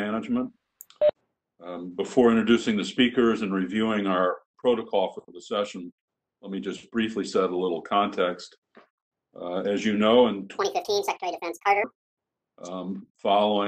management. Um, before introducing the speakers and reviewing our protocol for the session, let me just briefly set a little context. Uh, as you know, in 2015, Secretary of Defense Carter, um, following